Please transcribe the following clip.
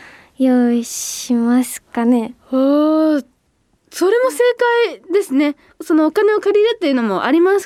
用意しますかねおそれも正解ですねそのお金を借りるっていうのもあります